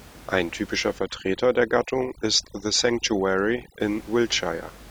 Ein typischer Vertreter der Gattung ist „The Sanctuary“ in Wiltshire.